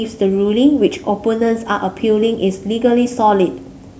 the ruling which opponents are appealing is legally solid